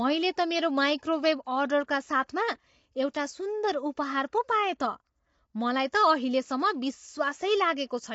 मैले त मेरो माइक्रोवेभ अर्डरका साथमा एउटा सुन्दर उपहार पो पाएँ त। मलाई त अहिलेसम्म विश्वासै लागेको